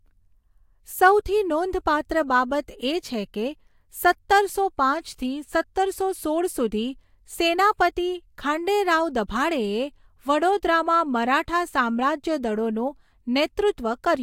સૌથી નોંધપાત્ર બાબત એ છે કે, સત્તરસો પાંચથી સત્તરસો સોળ સુધી સેનાપતિ ખાંડેરાવ દભાડેએ વડોદરામાં મરાઠા સામ્રાજ્ય દળોનું નેતૃત્વ